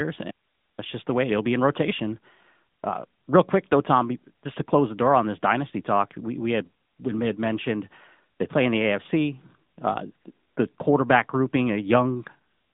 years, and, that's just the way it, will be in rotation. Uh, real quick though, Tom, just to close the door on this dynasty talk, we, we had when had mentioned, they play in the AFC. Uh, the quarterback grouping, a young,